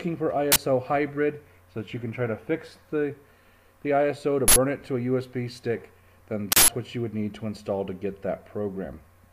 for ISO hybrid so that you can try to fix the, the ISO to burn it to a USB stick, then that's what you would need to install to get that program.